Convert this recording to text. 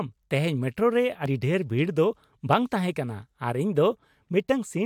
ᱛᱮᱦᱮᱧ ᱢᱮᱴᱨᱳ ᱨᱮ ᱟᱹᱰᱤ ᱰᱷᱮᱨ ᱵᱷᱤᱲ ᱫᱚ ᱵᱟᱝ ᱛᱟᱦᱮᱸ ᱠᱟᱱᱟ ᱟᱨ ᱤᱧ ᱫᱚ ᱢᱤᱫᱴᱟᱝ ᱥᱤᱴ